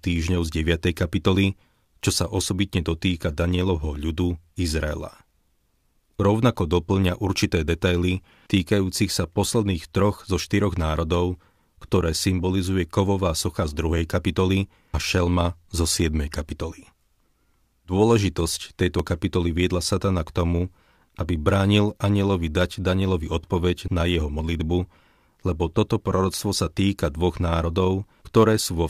týždňov z 9. kapitoly, čo sa osobitne dotýka Danielovho ľudu Izraela. Rovnako doplňa určité detaily týkajúcich sa posledných troch zo štyroch národov, ktoré symbolizuje kovová socha z 2. kapitoly a šelma zo 7. kapitoly. Dôležitosť tejto kapitoly viedla Satana k tomu, aby bránil anielovi dať Danielovi odpoveď na jeho modlitbu, lebo toto proroctvo sa týka dvoch národov, ktoré sú vo